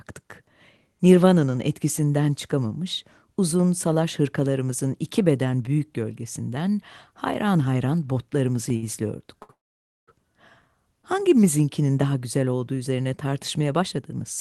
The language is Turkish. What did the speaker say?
yaktık. Nirvana'nın etkisinden çıkamamış, uzun salaş hırkalarımızın iki beden büyük gölgesinden hayran hayran botlarımızı izliyorduk. Hangimizinkinin daha güzel olduğu üzerine tartışmaya başladığımız